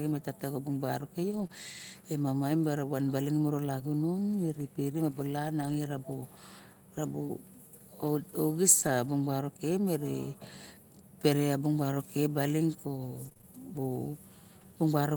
rixen mara tata kabung barok ke yo ma maena balin oro lagunon miren baling auxis a bung barok ke me pere abong barok